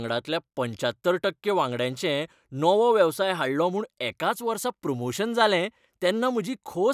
पंगडांतल्या पंच्यात्तर टक्के वांगड्यांचें नवो वेवसाय हाडलो म्हूण एकाच वर्सा प्रमोशन जालें तेन्ना म्हजी खोस